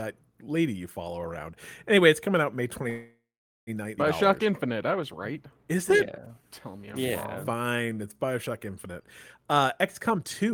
that lady you follow around. Anyway, it's coming out May 29th Bioshock Infinite. I was right. Is it? Yeah. Tell me I'm yeah. Wrong. Fine. It's Bioshock Infinite. Uh, XCOM 2